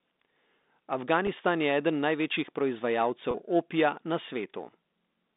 Afganistan je eden največjih proizvajalcev opija na svetu.